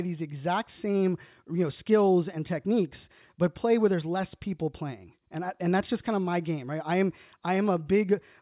these exact same you know skills and techniques, but play where there's less people playing and I, and that's just kind of my game, right? I am I am a big